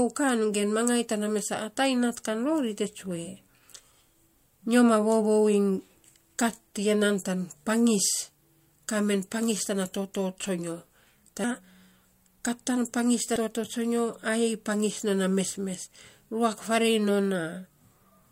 kan ge mangai tana mesa atai nat kan ror te te tsue, nyo ma vovou an kat tiya nan tan pangis, kaa men pangis, kaa men pangis tana toto tsonyo, tana saa kat tan pangis tana toto tsonyo, ayei pangis non a mesmes, ruak faarei non na